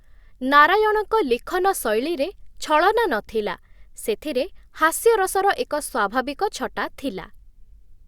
ନାରାୟଣଙ୍କ ଲିଖନ ଶୈଳୀରେ ଛଳନା ନଥିଲା, ସେଥିରେ ହାସ୍ୟରସର ଏକ ସ୍ୱାଭାବିକ ଛଟା ଥିଲା ।